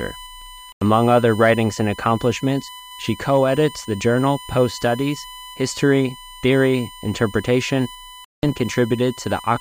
Among other writings and accomplishments, she co edits the journal Poe Studies, History, Theory, Interpretation, contributed to the